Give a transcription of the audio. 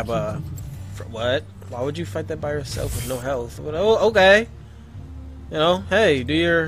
a. Uh, For what? Why would you fight that by yourself with no health? Oh, okay. You know, hey, do your